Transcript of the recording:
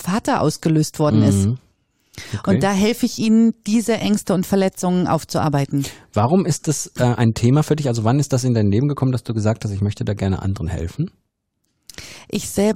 Vater ausgelöst worden mhm. ist. Okay. Und da helfe ich Ihnen, diese Ängste und Verletzungen aufzuarbeiten. Warum ist das äh, ein Thema für dich? Also wann ist das in dein Leben gekommen, dass du gesagt hast, ich möchte da gerne anderen helfen? Ich selber